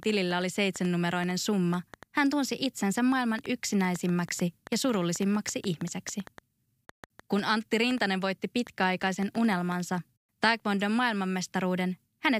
tilillä oli seitsemännumeroinen summa, hän tunsi itsensä maailman yksinäisimmäksi ja surullisimmaksi ihmiseksi. Kun Antti Rintanen voitti pitkäaikaisen unelmansa, Taekwondon maailmanmestaruuden, hänet